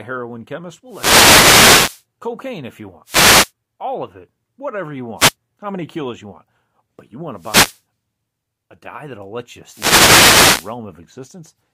heroin chemist. We'll let you buy cocaine if you want. All of it. Whatever you want. How many kilos you want. But you want to buy a dye that'll let you look into another realm of existence?